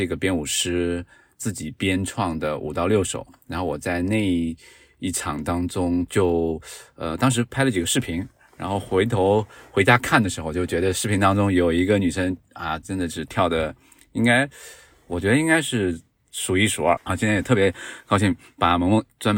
个编舞师自己编创的五到六首。然后我在那一场当中就呃当时拍了几个视频，然后回头回家看的时候，就觉得视频当中有一个女生啊，真的是跳的，应该我觉得应该是。数一数二啊！今天也特别高兴，把萌萌专